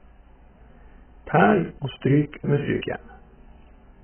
Perl, og stryk med strykejern.